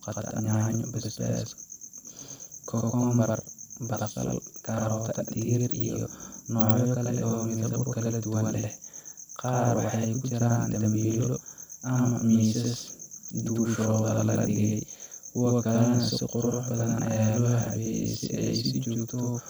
muuqata yaanyo, basbaas, kookoombar, basal, karootada, digir, iyo noocyo kale oo midabbo kala duwan leh. Qaar waxay ku jiraan dambiilo ama miisas dushooda la dhigay, kuwa kalena si qurux badan ayaa loo habeeyey si ay u soo jiitaan